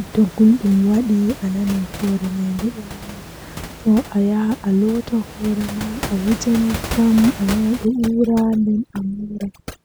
to aborni kare jangol asuddoto